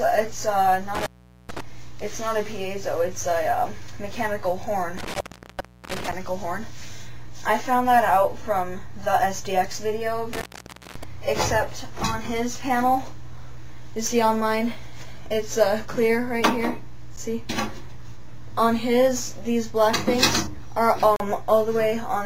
it's, uh, not it's not a piezo, it's a uh, mechanical horn. electromechanical horn. I found that out from the SDX video of except on his panel, you see on mine, it's uh, clear right here, see? On his, these black things are um, all the way on